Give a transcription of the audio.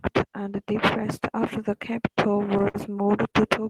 and depressed after the capital was moved to